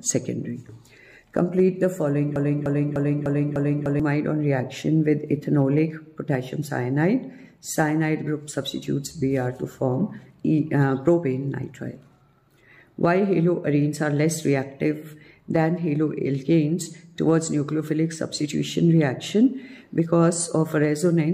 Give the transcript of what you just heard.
secondary. Complete the following bromide on reaction with ethanolic potassium cyanide. Cyanide group substitutes Br to form e, uh, propane nitrile. Why haloarenes are less reactive than haloalkanes towards nucleophilic substitution reaction because of resonance